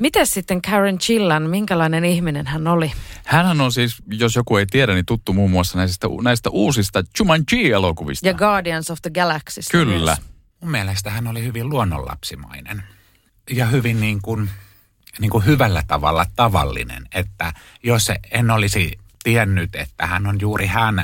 miten sitten Karen Chillan, minkälainen ihminen hän oli? Hän on siis, jos joku ei tiedä, niin tuttu muun muassa näistä, näistä uusista Jumanji-elokuvista. Ja Guardians of the Galaxy. Kyllä. Myös. Mun mielestä hän oli hyvin luonnonlapsimainen ja hyvin niin kuin, niin kuin hyvällä tavalla tavallinen. Että jos en olisi tiennyt, että hän on juuri hän,